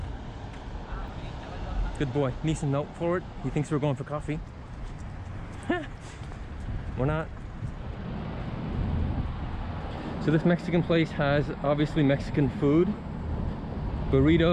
Good boy. Neeson, no, forward. He thinks we're going for coffee. we're not. So this Mexican place has obviously Mexican food. Burritos,